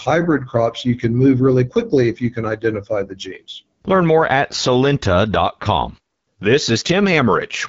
hybrid crops, you can move really quickly if you can identify the genes. Learn more at solynta.com. This is Tim Hammerich